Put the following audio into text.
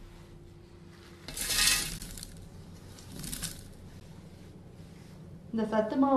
இந்த சத்து மாவு